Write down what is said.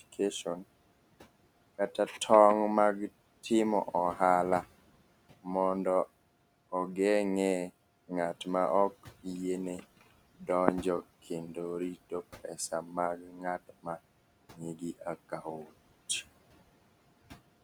authentication kata tong' mag timo ohala mondo ogeng'ee ng'at ma ok yiene donjo kendo rito pesa mag ng'at ma nigi akaont.